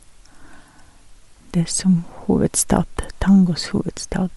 Det som hovedstad tangos hovedstad.